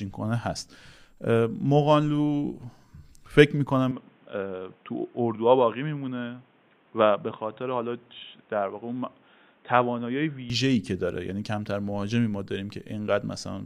کنه هست مقانلو فکر میکنم تو اردوها باقی میمونه و به خاطر حالا در واقع اون توانایی ویژه ای که داره یعنی کمتر مهاجمی ما داریم که اینقدر مثلا